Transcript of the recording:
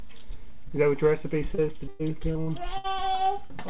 Is that what your recipe says to do? Peel them? Of